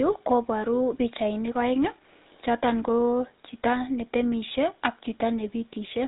koboru pichainik oeng choton ko chito netemishe ak chito nebitishe